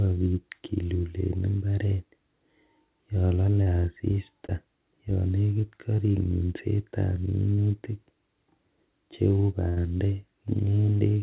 sikobit kilulen imbaret yolole asiista yon nekit korik minsetab minutik cheu mandek, ng'endek,